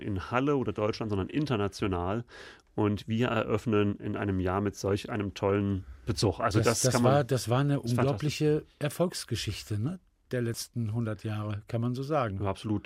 in Halle oder Deutschland, sondern international. Und wir eröffnen in einem Jahr mit solch einem tollen Bezug. Also das, das, das kann man, war, das war eine unglaubliche Erfolgsgeschichte ne? der letzten 100 Jahre, kann man so sagen. absolut,